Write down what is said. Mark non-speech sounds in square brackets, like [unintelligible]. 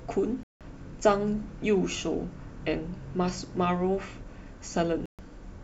Kun Zhang Youshuo and [unintelligible] Maarof Salleh